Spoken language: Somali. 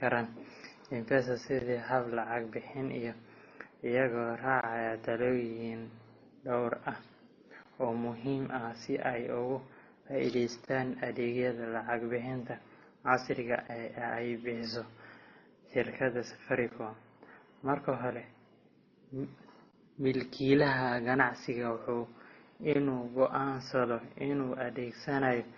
karaan M-Pesa sidii hab lacag bixin ah iyagoo raacaya tallaabooyin dhowr ah oo muhiim ah si ay uga faa’iidaystaan adeegyada lacag bixinta casriga ah ee ay bixiso shirkadda Safaricom. Marka hore, milkiilaha ganacsiga waa inuu go’aansadaa inuu adeegsanayo